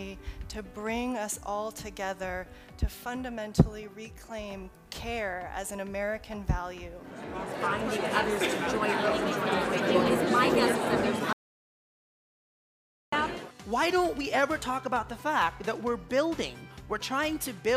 to bring us all together to fundamentally reclaim care as an American value. Finding others to join my guess is that about. Why don't we ever talk about the fact that we're building we're trying to